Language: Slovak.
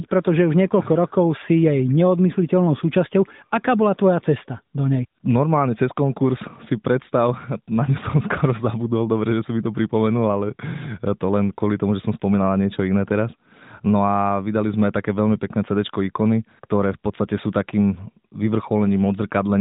pretože už niekoľko rokov si jej neodmysliteľnou súčasťou. Aká bola tvoja cesta do nej? Normálne cez konkurs si predstav, na ňu som skoro zabudol, dobre, že si mi to pripomenul, ale e, to len kvôli tomu, že som spomínala niečo iné teraz. No a vydali sme také veľmi pekné CD ikony, ktoré v podstate sú takým vyvrcholením, odzrkadlením